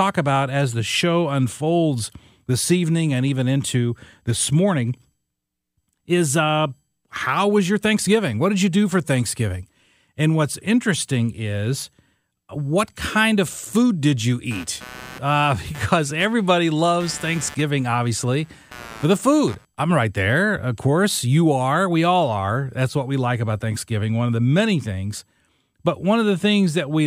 talk about as the show unfolds this evening and even into this morning is uh, how was your Thanksgiving? What did you do for Thanksgiving? And what's interesting is what kind of food did you eat? Uh, because everybody loves Thanksgiving, obviously, for the food. I'm right there. Of course, you are. We all are. That's what we like about Thanksgiving, one of the many things. But one of the things that we